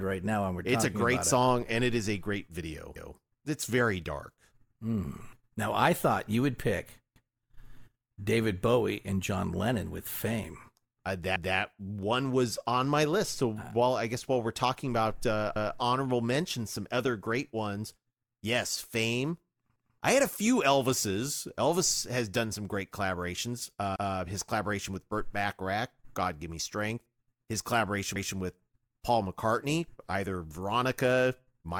right now. And we're it's a great song, it. and it is a great video. It's very dark. Mm. Now I thought you would pick David Bowie and John Lennon with Fame. Uh, that one was on my list. So uh, while I guess while we're talking about uh, honorable mentions, some other great ones. Yes, Fame. I had a few Elvises. Elvis has done some great collaborations. Uh, his collaboration with Burt Bacharach, God Give Me Strength. His collaboration with Paul McCartney, either Veronica, My